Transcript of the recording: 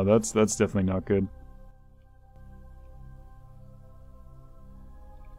That's, that's definitely not good.